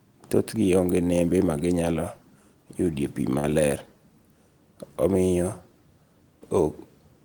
thothgi onge nembe maginyalo yudoe e pi maler omiyo